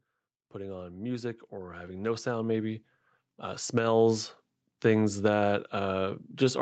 putting on music or having no sound, maybe, uh, smells, things that uh, just